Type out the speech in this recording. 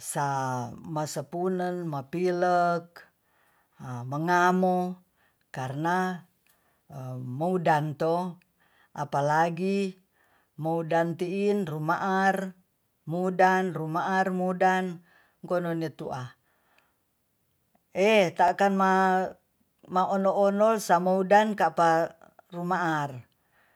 samasampune mapilek a mengamo karna a moundanto apalagi moundan tiin ruma'ar mudan ruma'ar mudan kone'no tua eh takan ma maonol-onol samoudan kapa rumaar